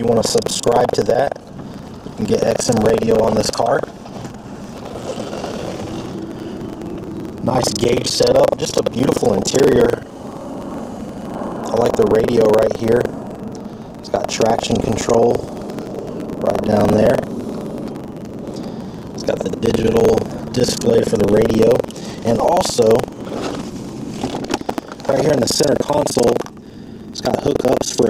you want to subscribe to that, you can get XM radio on this car. Nice gauge setup, just a beautiful interior. I like the radio right here. It's got traction control right down there. It's got the digital display for the radio. And also, right here in the center console, it's got hookups for